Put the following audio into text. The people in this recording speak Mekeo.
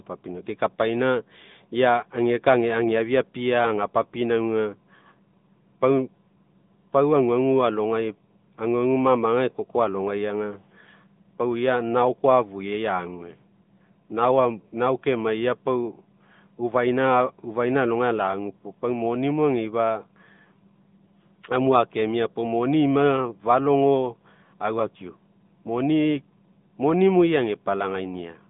ke kapaina ia ageka ageafiapia agapapinauga pau pau aguagu alogai aguagu mamaga ekoko alogai aga, pau ia nao koa afuiai ague nao kemai ia pau ufaina ufaina alogai ala'agu puo pau moni mo ageifa amu akemia puo moni ima falogo au akiu moni moni mo ia agepalagainia